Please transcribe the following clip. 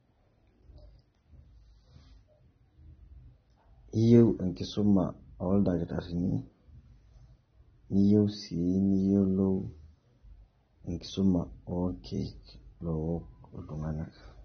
Iyieu enkisuma oldakitarrini, niyieu si niyiolou enkisuma orkeek look iltung'anak.